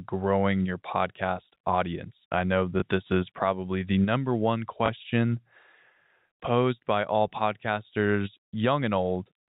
growing your podcast audience. I know that this is probably the number one question posed by all podcasters, young and old,